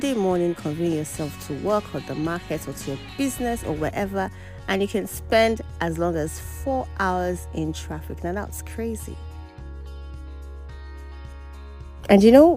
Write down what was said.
morning, convene yourself to work or the market or to your business or wherever, and you can spend as long as four hours in traffic. Now that's crazy. And you know,